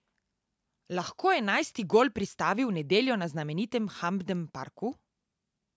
Lahko enajsti gol pristavi v nedeljo na znamenitem Hampden Parku?